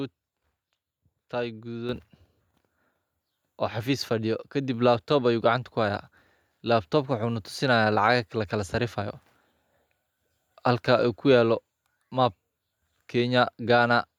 qaab-dhismeedka guud ee dhulka, oo ay ku jiraan qaaradaha, dalalka, badda, iyo meelaha kale ee muhiimka ah ee ku yaal meeraha. Khariidaddani waxay ka caawisaa